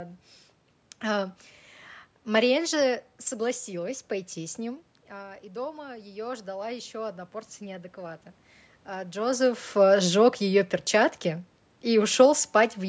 ладно. А, Мариэн же согласилась пойти с ним, а, и дома ее ждала еще одна порция неадеквата. А, Джозеф э, сжег ее перчатки и ушел спать в